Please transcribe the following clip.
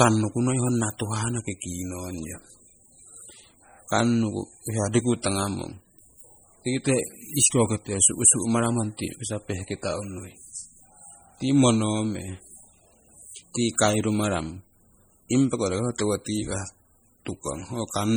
kannuku noii honna tuhahanoki kiino rungyong kannuku hia riku tangamong tikite ihkokite su'su' maramong tii u'kisa pehkita unui tii monome ti kiarumaramo impako roki ho tiwotikah tuukong ho kannuku